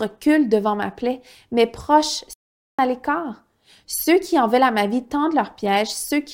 reculent devant ma plaie, mes proches se à l'écart. Ceux qui en veulent à ma vie tendent leurs pièges, ceux qui